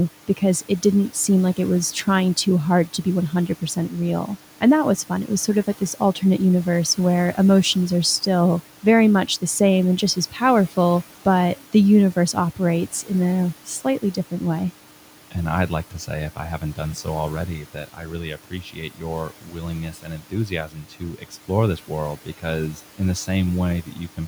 because it didn't seem like it was trying too hard to be 100% real. And that was fun. It was sort of like this alternate universe where emotions are still very much the same and just as powerful, but the universe operates in a slightly different way. And I'd like to say, if I haven't done so already, that I really appreciate your willingness and enthusiasm to explore this world because, in the same way that you